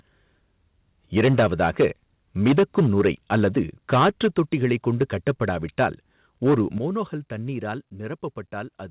இரண்டாவதாக, மிதக்கும் நுரை அல்லது காற்றுத் தொட்டிகளைக் கொண்டு கட்டப்படாவிட்டால், ஒரு மோனோஹல் தண்ணீரால் நிரப்பப்பப்பட்டால்